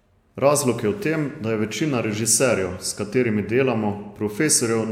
Razlog je v tem, da je večina režiserjev, s katerimi delamo, profesorjev